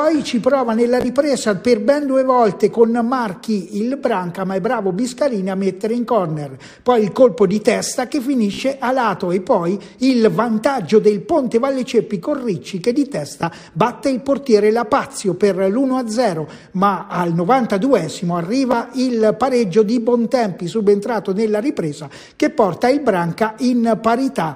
Poi ci prova nella ripresa per ben due volte con Marchi il branca, ma è bravo Biscarini a mettere in corner. Poi il colpo di testa che finisce a lato e poi il vantaggio del Ponte Valle Ceppi con Ricci che di testa batte il portiere Lapazio per l'1-0, ma al 92esimo arriva il pareggio di Bontempi subentrato nella ripresa che porta il Branca in parità